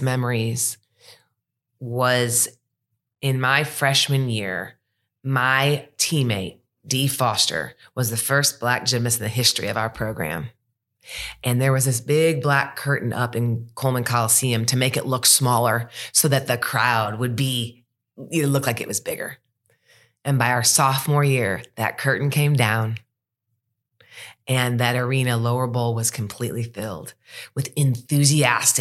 memories was in my freshman year, my teammate, Dee Foster, was the first Black gymnast in the history of our program. And there was this big black curtain up in Coleman Coliseum to make it look smaller so that the crowd would be, it looked like it was bigger. And by our sophomore year, that curtain came down and that arena lower bowl was completely filled with enthusiastic,